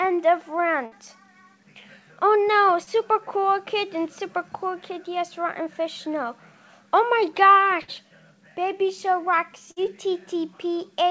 end of rant. Oh no, super cool kid and super cool kid, yes, rotten fish, no. Oh my gosh, baby show rocks UTTP